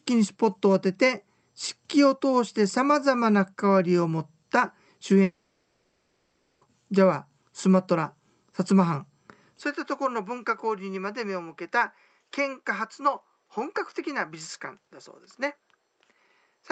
器にスポットを当てて漆器を通してさまざまな関わりを持った周辺ジャワスマトラ薩摩藩そういったところの文化交流にまで目を向けた県下初の本格的な美術館だそうですねさあ宜